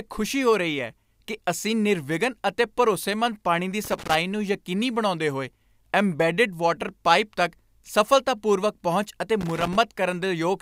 ਖੁਸ਼ੀ ਹੋ ਰਹੀ ਹੈ ਕਿ ਅਸੀਂ ਨਿਰਵਿਘਨ ਅਤੇ ਭਰੋਸੇਮੰਦ ਪਾਣੀ ਦੀ ਸਪਲਾਈ ਨੂੰ ਯਕੀਨੀ ਬਣਾਉਂਦੇ ਹੋਏ, ਏਮਬੈਡਡ ਵਾਟਰ ਪਾਈਪ ਤੱਕ ਸਫ਼ਲਤਾਪੂਰਵਕ ਪਹੁੰਚ ਅਤੇ ਮੁਰੰਮਤ ਕਰਨ ਦੇ ਯੋਗ